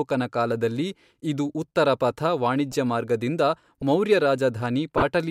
ಅಶೋಕನ ಕಾಲದಲ್ಲಿ, ಇದು ಉತ್ತರಪಥ ವಾಣಿಜ್ಯ ಮಾರ್ಗದಿಂದ ಮೌರ್ಯ ರಾಜಧಾನಿ